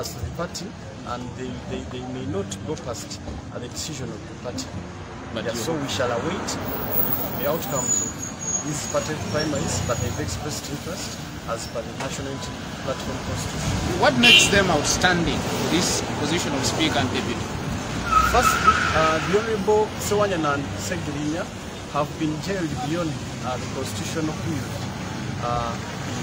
of the party and they, they, they may not go past uh, the decision of the party. But yeah, so we shall await the outcomes of these party primaries, but they've expressed interest as per the National Platform Constitution. What makes them outstanding for this position of Speaker and Deputy? First, uh, the Honorable Sewanyan and Segdirinya have been jailed beyond uh, the constitutional period uh, in